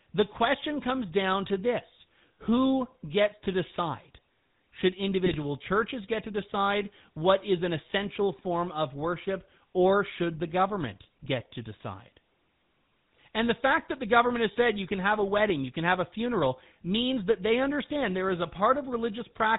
The question comes down to this who gets to decide? Should individual churches get to decide what is an essential form of worship? or should the government get to decide? And the fact that the government has said you can have a wedding, you can have a funeral, means that they understand there is a part of religious practice